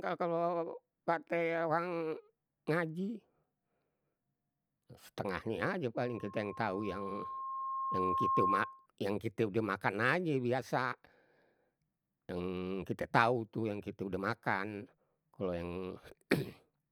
kalau kate orang ngaji, setengahnye aje paling kite yang tau yang, yang kite mak, yang kite udah makan aje biasa, yang kite tau tuh yang kite udah makan, kalau yang